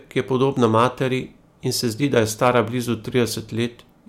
ki je podobna materi in se zdi, da je stara blizu trideset let,